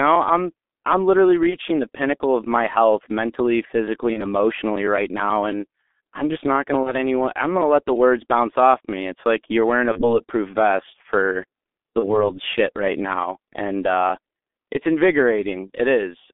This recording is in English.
know, I'm I'm literally reaching the pinnacle of my health mentally, physically, emotionally right now. And I'm just not going to let anyone, I'm going to let the words bounce off me. It's like you're wearing a bulletproof vest for the world's shit right now. And uh, it's invigorating. It is.